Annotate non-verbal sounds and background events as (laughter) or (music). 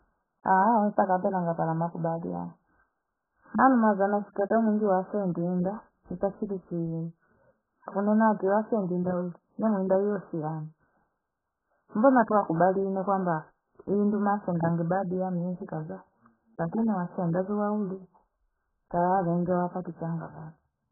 (hesitation) mpakapela ngamakubaliano manumazi na chitoto mwingi wa sendi enda nitashiriki, ukunena ati wasendi mda mwendayo siani mbona tu akubali ine kwamba indu masenda miezi kadha lakini wasenda wazi wauli tayari anagawipati changamoto.